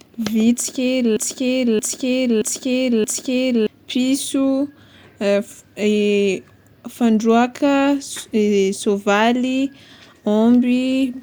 Vitsiky, piso, fandroàka, soavaly, ômby,